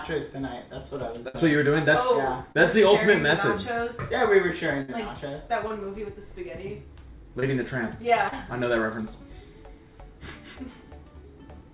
nachos tonight. That's what I was. That's doing. what you were doing. That's oh, yeah. that's the ultimate method. Nachos. Yeah, we were sharing the like, nachos. That one movie with the spaghetti. Lady and the Tramp. Yeah. I know that reference.